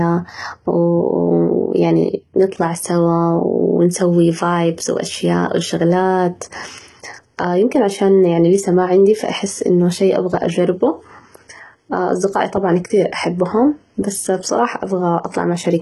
حياة، ويعني نطلع سوا ونسوي >وأشياء وشغلات، يمكن عشان يعني لسا ما عندي فأحس إنه شي أبغى أجربه، أصدقائي طبعًا كثير أحبهم، بس بصراحة أبغى أطلع مع شريك